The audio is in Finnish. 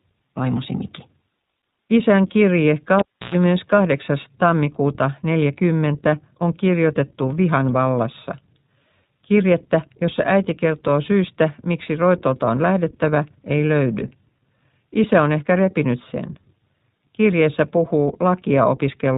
vaimosi Miki. Isän kirje 28. tammikuuta 40 on kirjoitettu vihan vallassa. Kirjettä, jossa äiti kertoo syystä, miksi Roitolta on lähdettävä, ei löydy. Isä on ehkä repinyt sen. Kirjeessä puhuu lakia opiskellut